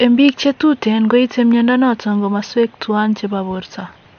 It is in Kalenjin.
En Biik che tuten koite mnyondo noton komoswek tuwan chebo borto